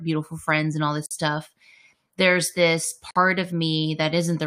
beautiful friends and all this stuff there's this part of me that isn't the